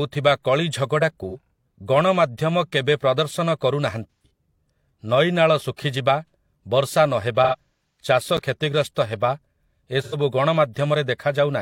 ହେଉଥିବା କଳିଝଗଡ଼ାକୁ ଗଣମାଧ୍ୟମ କେବେ ପ୍ରଦର୍ଶନ କରୁନାହାନ୍ତି । ନଈନାଳ ଶୁଖିଯିବା, ବର୍ଷା ନହେବା, ଚାଷ କ୍ଷତିଗ୍ରସ୍ତ ହେବା ଏସବୁ ଗଣମାଧ୍ୟମରେ ଦେଖାଯାଉନାହିଁ